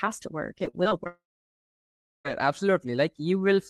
has to work. It will correct. Absolutely. Like you will